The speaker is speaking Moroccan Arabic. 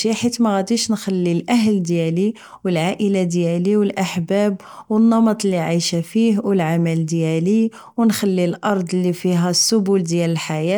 حيت مغاديش نخلي الاهل ديالي و العائلة و الاحباب و النمط اللي عايشة فيه و العمل ديالي و نخلي الارض اللي فيها السبل ديال الحياة